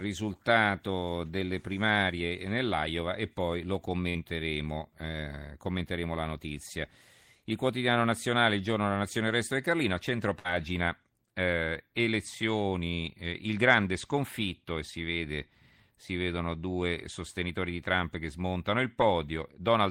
risultato delle primarie nell'Iowa e poi lo commenteremo, eh, commenteremo la notizia. Il quotidiano nazionale, il giorno della nazione, il resto del Carlino, centro pagina, eh, elezioni, eh, il grande sconfitto e si vede si vedono due sostenitori di Trump che smontano il podio, Donald